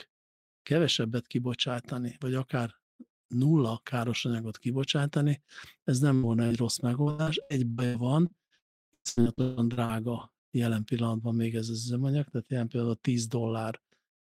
kevesebbet kibocsátani, vagy akár nulla káros anyagot kibocsátani, ez nem volna egy rossz megoldás. Egy baja van, iszonyatosan drága jelen pillanatban még ez az üzemanyag, tehát jelen pillanatban 10 dollár